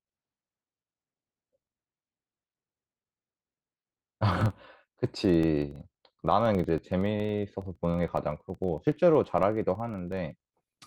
그치. 나는 이제 재미있어서 보는 게 가장 크고, 실제로 잘하기도 하는데,